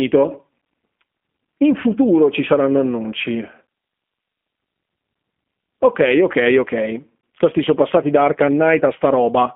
finito. In futuro ci saranno annunci. Ok, ok, ok. Questi sono passati da Arkham Knight a sta roba.